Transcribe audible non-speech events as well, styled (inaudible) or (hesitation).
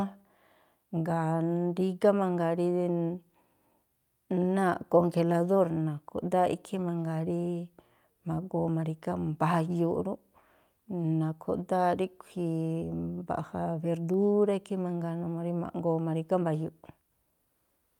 Jngáa̱ (hesitation) rígá mangaa rí náa̱ꞌ konjeladór na̱khu̱ꞌdááꞌ ikhí mangaa rí ma̱goo ma̱ri̱gá mba̱yu̱u̱ꞌ rúꞌ. Na̱khu̱ꞌdááꞌ ríꞌkhui̱, mbaꞌja verdúrá ikhí mangaa numuu rí ma̱ꞌngo̱o̱ ma̱ri̱gá mba̱yu̱u̱ꞌ.